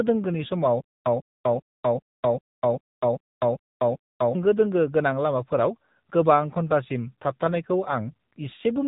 होंगो-दोंगोनि समाव होंगो-दोंगो गोनां लामाफोराव गोबां घन्टासिम थाबथानायखौ आं इसेबो